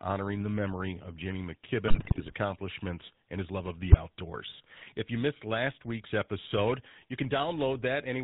honoring the memory of Jamie McKibben, his accomplishments, and his love of the outdoors. If you missed last week's episode, you can download that anywhere